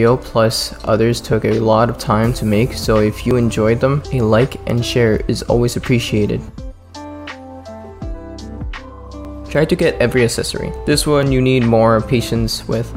plus others took a lot of time to make so if you enjoyed them, a like and share is always appreciated. Try to get every accessory. This one you need more patience with